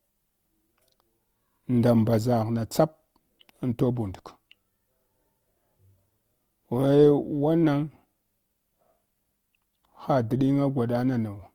nda mbaʒaghna tsap antobund ka weh wannan ha daɗinga gwaɗa nanau